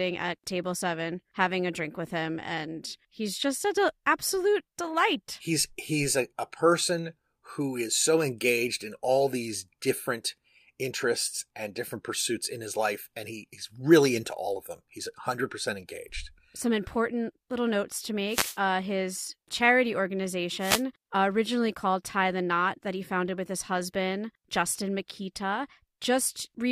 at table seven having a drink with him. And he's just an de- absolute delight. He's, he's a, a person who is so engaged in all these different interests and different pursuits in his life and he, he's really into all of them he's 100% engaged some important little notes to make. Uh, his charity organization, uh, originally called Tie the Knot, that he founded with his husband, Justin Mikita, just